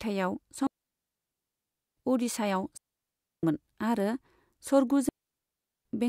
मायथाइयाव, अडिशायाव जादोंमोन आरो सरगुजानि